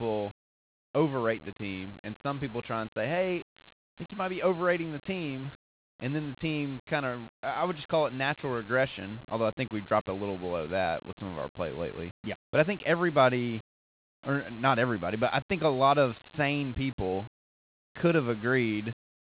people overrate the team and some people try and say, hey, I think you might be overrating the team. And then the team kind of, I would just call it natural regression, although I think we've dropped a little below that with some of our play lately. Yeah. But I think everybody, or not everybody, but I think a lot of sane people could have agreed –